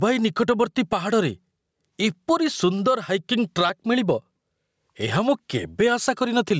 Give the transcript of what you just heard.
ନିକଟବର୍ତ୍ତୀ ପାହାଡ଼ରେ ଏପରି ସୁନ୍ଦର ହାଇକିଂ ଟ୍ରାକ୍ ମିଳିବ, ଏହା ମୁଁ କେବେ ଆଶା କରିନଥିଲି